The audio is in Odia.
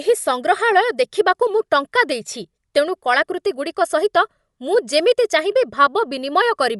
ଏହି ସଂଗ୍ରହାଳୟ ଦେଖିବାକୁ ମୁଁ ଟଙ୍କା ଦେଇଛି, ତେଣୁ କଳାକୃତିଗୁଡ଼ିକ ସହିତ ମୁଁ ଯେମିତି ଚାହିଁବି ଭାବ ବିନିମୟ କରିବି!